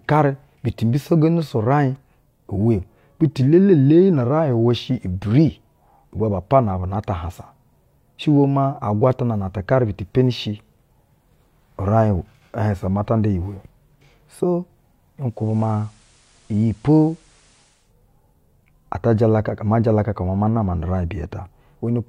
karɛ bu tɛ mbisogono su uraiƞ uwɛ. Butu elele leyi nu uraiƞ uwɛ shɛ ibiri ubwa bap ana ana ata ahansa. shɛ bwo ma agwatana na tɛ karɛ bi ti penis hi uraiƞ o ahansa maa ta nda iyi iwɛ o. so, nkwubɛ maa iyi po ata jalakaka, ama jalakaka maa ma nama nu uraiƞubiye ta. iwɛnɛ po